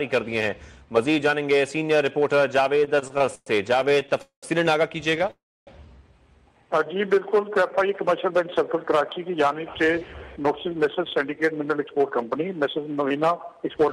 कर दिए हैं मजीद जानेंगे सीनियर रिपोर्टर जावेद असगर से जावेद तफसी नागा कीजिएगा हाँ जी बिल्कुल तो F commercial bank circle Karachi की जानब से notice messrs syndicate mineral export company messrs Naveena export